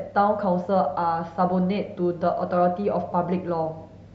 Town Council are to the authority of public law